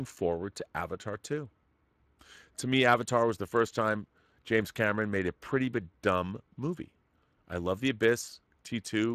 forward to Avatar 2? To me, Avatar was the first time James Cameron made a pretty but dumb movie. I love The Abyss, T2.